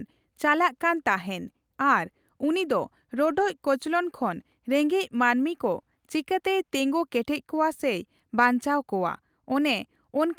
ᱪᱟᱞᱟᱜ ᱠᱟᱱ ᱛᱟᱦᱮᱸᱱ᱾ ᱟᱨ ᱩᱱᱤ ᱫᱚ ᱨᱚᱰᱚᱡ ᱠᱚᱪᱞᱚᱱ ᱠᱷᱚᱱ ᱨᱮᱸᱜᱮᱡ ᱢᱟᱹᱱᱢᱤ ᱠᱚ ᱪᱮᱠᱟᱛᱮᱭ ᱛᱤᱸᱜᱩ ᱠᱮᱴᱮᱡ ᱠᱚᱣᱟ ᱥᱮᱭ ᱵᱟᱧᱪᱟᱣ ᱠᱚᱣᱟ ᱾ ᱚᱱᱮ